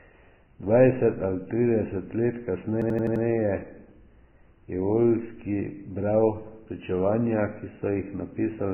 Dvajset ali trideset let kasneje je Voljski bral pričevanja, ki so jih napisale